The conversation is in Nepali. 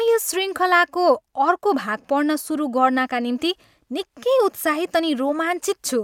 यस शृङ्खलाको अर्को भाग पढ्न सुरु गर्नाका निम्ति निकै उत्साहित अनि रोमाञ्चित छु!